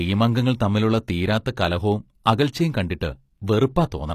ടീമംഗങ്ങൾ തമ്മിലുള്ള തീരാത്ത കലഹോം അകൽച്ചേം കണ്ടിട്ട് വെറുപ്പാ തോന്നണേ..